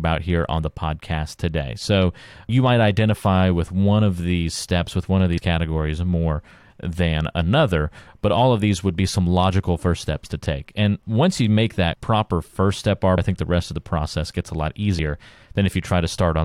about here on the podcast today. So you might identify with one of these steps, with one of these categories more than another. But all of these would be some logical first steps to take. And once you make that proper first step, Barbara, I think the rest of the process gets a lot easier than if you try to start on